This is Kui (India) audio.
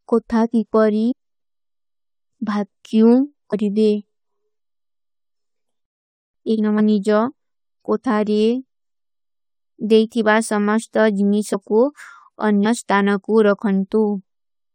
କୋଠା କୀ ପରୀ ଭାକ୍ଯୂଂ କରିଦେ। ଏକନମନ ନିଜା କୋଠାରେ ଦେଖିଵା ସମସ୍ତ ଜିନିଷକୂ ଅନ୍ଯ ସ୍ଥାନକୂ ରଖଂତୂ।